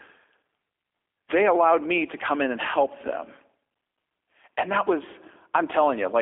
They allowed me to come in and help them. And that was, I'm telling you, like